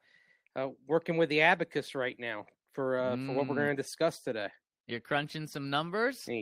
uh, working with the abacus right now for uh, mm. for what we're mm. going to discuss today. You're crunching some numbers.